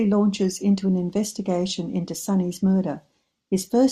launches into an investigation into Sonny's murder, his first